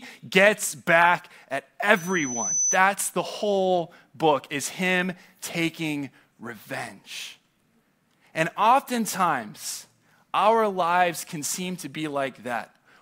gets back at everyone. That's the whole book is him taking revenge. And oftentimes, our lives can seem to be like that.